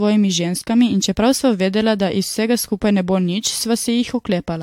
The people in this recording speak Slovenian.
svojimi ženskami in čeprav sva vedela, da iz vsega skupaj ne bo nič, sva se jih oklepala.